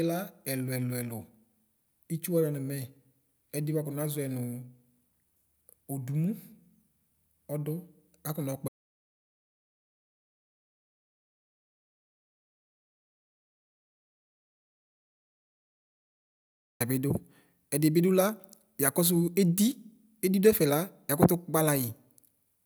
la ɛlʋ ɛlʋ ɛlʋ vsʋ wa lanʋ mɛ ɛdi wakɔ naʒɔɛ nʋ ɔdʋ kakɔnɔ ɔtabi dʋ ɛdibi dʋla yakɔsʋ edi edidʋ ɛƒɛ la yakʋtʋ kpalayi